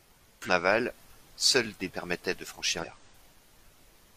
aval, seuls des permettaient de franchir